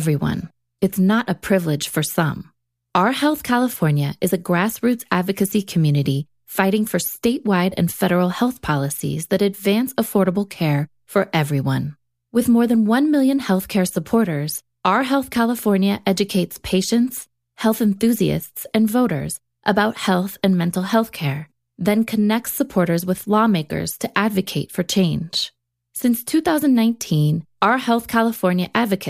everyone. It's not a privilege for some. Our Health California is a grassroots advocacy community fighting for statewide and federal health policies that advance affordable care for everyone. With more than 1 million healthcare supporters, Our Health California educates patients, health enthusiasts, and voters about health and mental health care, then connects supporters with lawmakers to advocate for change. Since 2019, Our Health California advocates